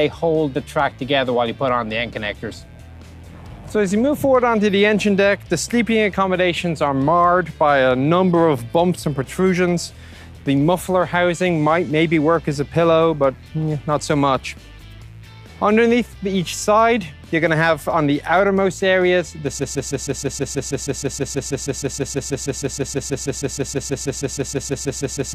hold the track together while you put on the end connectors. So as you move forward onto the engine deck, the sleeping accommodations are marred by a number of bumps and protrusions. The muffler housing might maybe work as a pillow, but not so much. Underneath each side, you're gonna have on the outermost areas, the